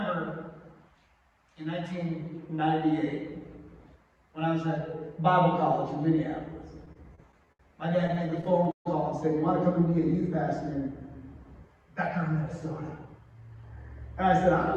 remember in 1998 when I was at Bible college in Minneapolis. My dad made a phone call and said, You want to come and be a youth pastor in Becker, Minnesota? And I said, I